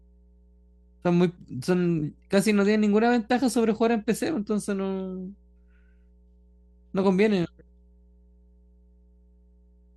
Son muy, son, casi no tienen ninguna ventaja sobre jugar en PC, entonces no, no conviene.